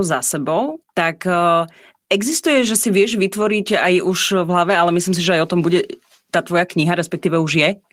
za sebou, tak e, Existuje, že si vieš vytvoriť aj už v hlave, ale myslím si, že aj o tom bude tá tvoja kniha, respektíve už je,